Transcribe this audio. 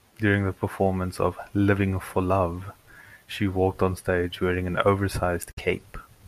During the performance of "Living for Love", she walked onstage wearing an oversized cape.